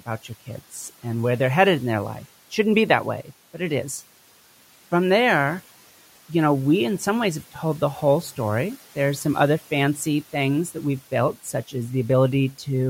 about your kids and where they're headed in their life. Shouldn't be that way, but it is. From there, you know, we in some ways have told the whole story. There's some other fancy things that we've built, such as the ability to